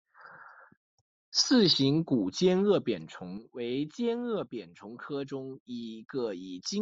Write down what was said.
似形古尖腭扁虫为尖腭扁虫科中一个已